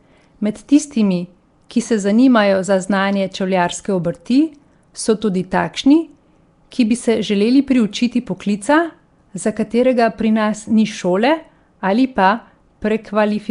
Med tistimi, ki se zanimajo za znanje čevljarske obrti, so tudi takšni, ki bi se želeli priučiti poklica, za katerega pri nas ni šole, ali pa prekvalificirati.